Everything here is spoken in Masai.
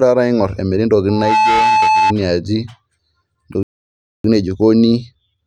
naaji ore china square emiri, ntokitin naijo ntokitin yiaji, ntokitin ejikoni